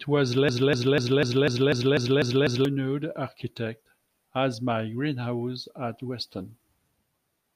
was later renowned architect as "my greenhouse at Weston".